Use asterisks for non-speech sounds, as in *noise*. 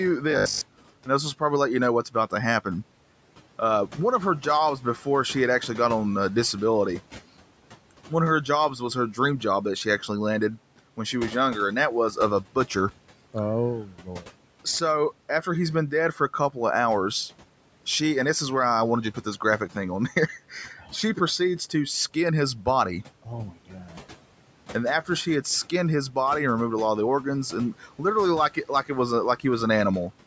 you this, and this will probably let you know what's about to happen uh, one of her jobs before she had actually gone on uh, disability. One of her jobs was her dream job that she actually landed when she was younger, and that was of a butcher. Oh lord! So after he's been dead for a couple of hours, she and this is where I wanted to put this graphic thing on there. *laughs* she *sighs* proceeds to skin his body. Oh my god! And after she had skinned his body and removed a lot of the organs, and literally like it, like it was a, like he was an animal,